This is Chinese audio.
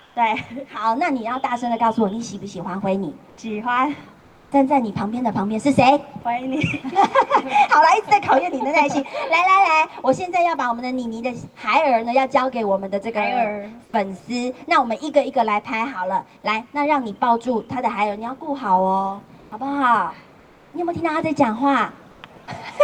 对，好，那你要大声的告诉我，你喜不喜欢灰你？喜欢。站在你旁边的旁边是谁？迎你。好，了，一直在考验你的耐心。来来来，我现在要把我们的妮妮的孩儿呢，要交给我们的这个粉丝。粉丝，那我们一个一个来拍好了。来，那让你抱住他的孩儿，你要顾好哦，好不好？你有没有听到他在讲话？哈，